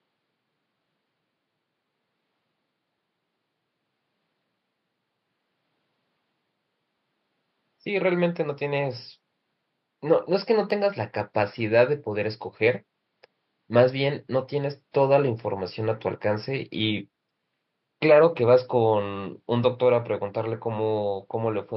Sí, realmente no tienes, no, no es que no tengas la capacidad de poder escoger, más bien no tienes toda la información a tu alcance y Claro que vas con un doctor a preguntarle cómo, cómo le fue